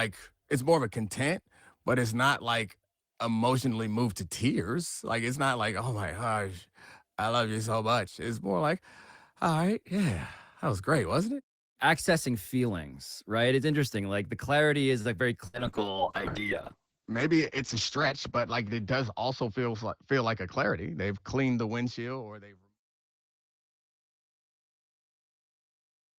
like it's more of a content but it's not like emotionally moved to tears like it's not like oh my gosh i love you so much it's more like all right yeah that was great wasn't it accessing feelings right it's interesting like the clarity is like very clinical idea right maybe it's a stretch, but like it does also feels like, feel like a clarity. They've cleaned the windshield or they've removed the fog, and they just see something differently, or they see something